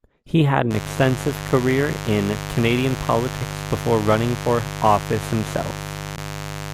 He had an extensive career in Canadian politics before running for office himself.